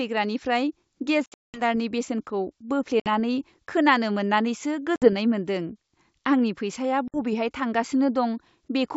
होफैग्रानिफ्राय gas सिलिन्डारनि बेसेनखौ बोफ्लेनानै खोनानो मोन्नानैसो गोजोन्नाय मोनदों। आंनि फैसाया बबेहाय थांगासिनो दं बेखौ